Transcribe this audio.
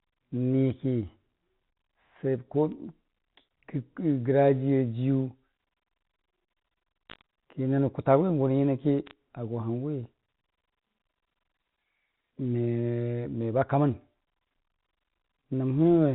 n'niki grajii ajiiyu ki nanʊi kʊtagʊwi nən nyənəki agwa hangʊwi meba kamən, nəm waiwe